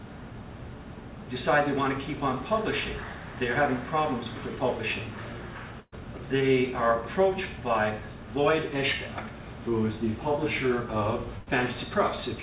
decide they want to keep on publishing. They're having problems with their publishing. They are approached by Lloyd Eshbach, who is the publisher of Fantasy Press, if